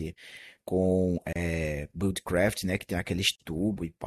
com é, Buildcraft, né? Que tem aqueles tubos e